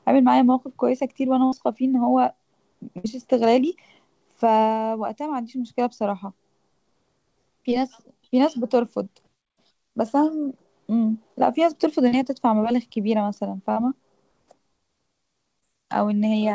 عامل معايا مواقف كويسه كتير وانا واثقه فيه ان هو مش استغلالي فوقتها ما عنديش مشكله بصراحه في ناس في ناس بترفض بس انا مم. لا في ناس بترفض ان هي تدفع مبالغ كبيره مثلا فاهمه او ان هي